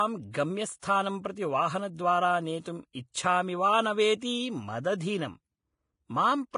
गम्यस्थानं प्रति वाहनद्वारा नेतुम् इच्छामि वा न वेति मदधीनम्, मां